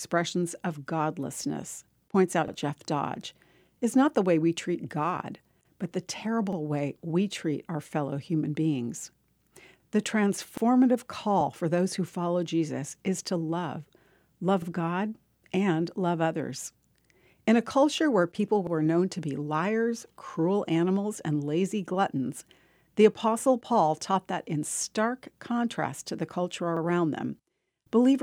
expressions of godlessness, points out Jeff Dodge, is not the way we treat God, but the terrible way we treat our fellow human beings. The transformative call for those who follow Jesus is to love, love God, and love others. In a culture where people were known to be liars, cruel animals, and lazy gluttons, the Apostle Paul taught that in stark contrast to the culture around them, believers